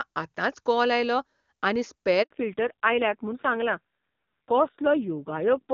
आतांच कॉल आयलो आनी स्पॅर फिल्टर आयल्यात म्हूण सांगलां. कसलो योगायोग